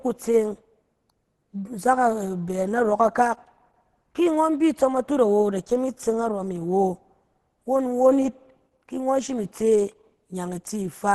kutseng sak i bɛ narɔ kakak, ki ngɔn bi tsɔm atut awo, da kyem i tseng narɔ me awo. Won in won 'it. ki ngɔn shim i tse, nyan i tsi ifa,